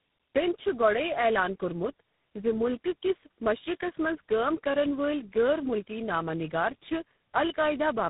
تٔمۍ چھُ گۄڈَے اعلان کوٚرمُت زِ مُلکٕہ كِس مشرقَس منٛز کٲم کرَن وٲلۍ غٲر مُلکی نامہ نِگار چھِ'القاعدہ'